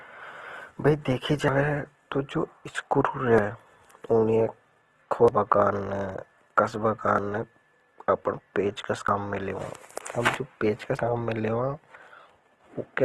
भई देखें जावे तो जो स्क्रू रेवे उन्हें खोल बा काना कश बा कान अपन पेच कश काम में लेवा हम जो पेच कश काम। में लेवा एक